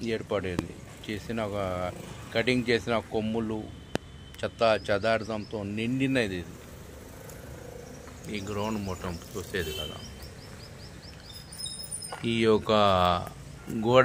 ఏర్పడేది చేసిన ఒక కటింగ్ చేసిన కొమ్ములు చెత్త చెదార్థంతో నిండినది ఈ గ్రౌండ్ మొత్తం చూసేది కదా ఈ యొక్క